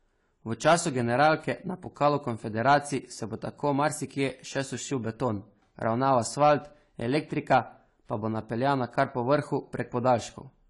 V času generalke na pokalu konfederacij se bo tako marsikje še sušil beton, ravnal asfalt, elektrika pa bo napeljana kar po vrhu prek podaljškov.